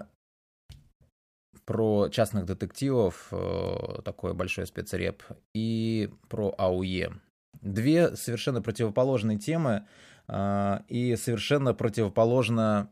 про частных детективов, э, такой большой спецреп, и про АУЕ. Две совершенно противоположные темы э, и совершенно противоположно